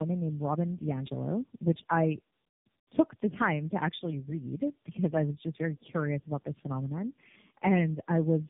woman named Robin DiAngelo, which I took the time to actually read because I was just very curious about this phenomenon. And I was